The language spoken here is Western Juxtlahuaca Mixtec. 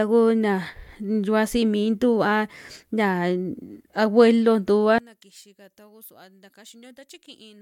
takuna yuvasii mintu a ya abuelontu, a na kixika taku suva taka xinio ta chi kiina